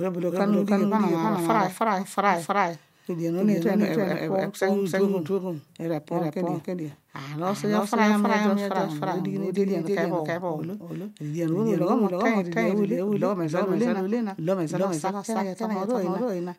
ko ole aru apam kedio aar olo uru otriyom olo aridian bho no teeny kedio uloghom mezo olo nolo aar bho